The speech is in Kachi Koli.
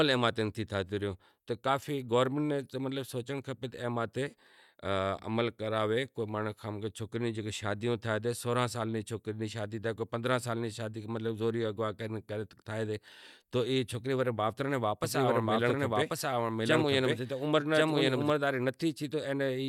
نتھی تھاتو ریو تو گورمینٹ ناں کھپے ای ماتھے عمل کرائے کہ شادیوں تھاتیں تو سورانہں سال نی سوکریاں ری شادیں کو پندرانہں سال نی شادی مطلب زوری اغوا کرے زائیں تو ای سوکریں مائتاں ناں واپس میلہنڑ کھپیں چم عمر تو نتھی ای